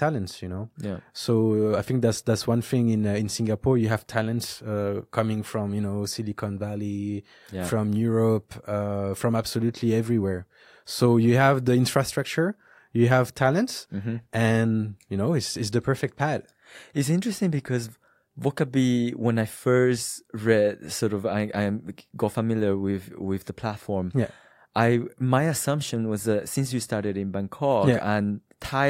talents. You know. Yeah. So uh, I think that's that's one thing in uh, in Singapore. You have talents uh, coming from you know Silicon Valley, yeah. from Europe, uh, from absolutely everywhere. So you have the infrastructure, you have talents, mm-hmm. and you know it's it's the perfect pad. It's interesting because Vocabee, when I first read, sort of, I, I got familiar with with the platform. Yeah. I my assumption was that since you started in Bangkok yeah. and